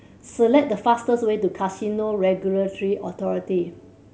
select the fastest way to Casino Regulatory Authority